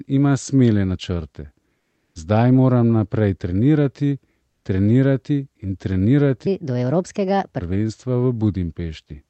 ima smele načrte: "Zdaj moram naprej trenirati, trenirati in trenirati do evropskega prvenstva v Budimpešti.